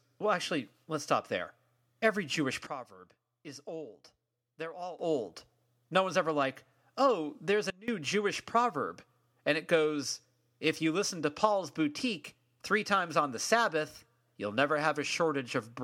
well, actually, let's stop there. Every Jewish proverb is old. They're all old. No one's ever like, oh, there's a new Jewish proverb. And it goes, if you listen to Paul's boutique three times on the Sabbath, you'll never have a shortage of